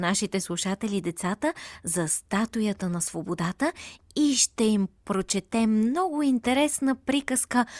нашите слушатели децата за статуята на свободата и ще им прочетем много интересна приказка